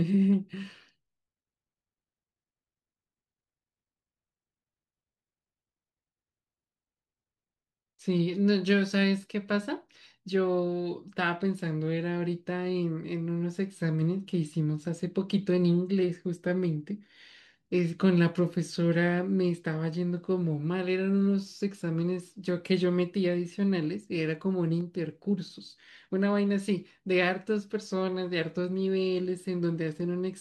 Sí, no, yo, ¿sabes qué pasa? Yo estaba pensando, era ahorita en, en unos exámenes que hicimos hace poquito en inglés, justamente. es- con la profesora me estaba yendo como mal, eran unos exámenes yo que yo metía adicionales y era como un intercursos, una vaina así, de hartas personas, de hartos niveles, en donde hacen un